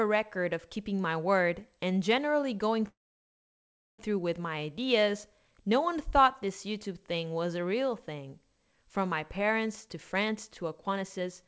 a record of keeping my word and generally going through with my ideas, no one thought this YouTube thing was a real thing. From my parents to friends to Aquinas,